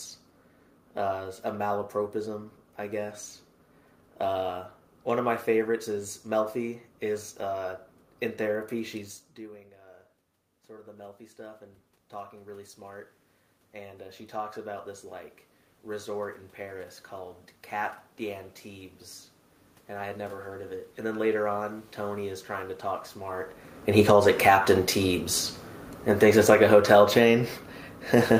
Uh, a malapropism, I guess. Uh, one of my favorites is Melfi is uh, in therapy. She's doing uh, sort of the Melfi stuff and talking really smart. And uh, she talks about this like resort in Paris called Cap d'Antibes and I had never heard of it. And then later on, Tony is trying to talk smart, and he calls it Captain Teebs and thinks it's like a hotel chain.